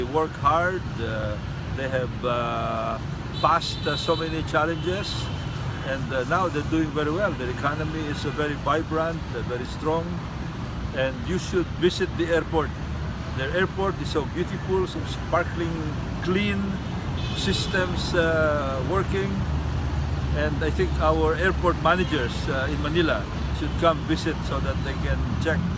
work hard, uh, they have uh, passed uh, so many challenges, and uh, now they're doing very well. Their economy is uh, very vibrant, very strong, and you should visit the airport. Their airport is so beautiful, so sparkling, clean, systems working. And I think our airport managers uh, in Manila should come visit so that they can check